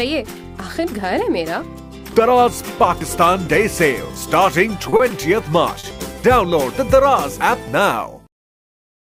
चाहिए आखिर घर है मेरा Daraz Pakistan day sale starting twenty March download the Daraz app now